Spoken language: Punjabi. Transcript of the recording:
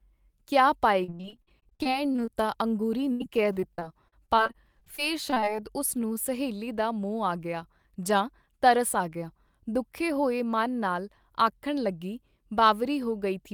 ਕੀਆ ਪਾਏਗੀ”, ਕਹਿਣ ਨੂੰ ਤਾਂ ਅੰਗੂਰੀ ਨੇ ਕਹਿ ਦਿੱਤਾ, ਪਰ ਫੇਰ ਸ਼ਾਇਦ ਉਸ ਨੂੰ ਸਹੇਲੀ ਦਾ ਮੋਹ ਆ ਗਿਆ ਜਾਂ ਤਰਸ ਆ ਗਿਆ, ਦੁਖੇ ਹੋਏ ਮਨ ਨਾਲ ਆਖਣ ਲੱਗੀ, ਬਾਵਰੀ ਹੋ ਗਈ ਥੀ